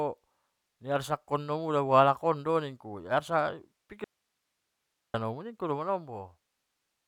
di marsak kon hamu do halak on nikku, pikirkon namu nikku do namombo,